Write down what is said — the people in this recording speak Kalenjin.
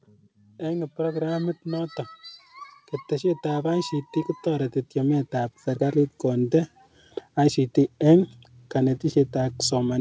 Eng' programit nootok, ketesyet ap ICT kotareti tyemet ap serkaliit kondena ICT eng' kaanetisiet ak somanet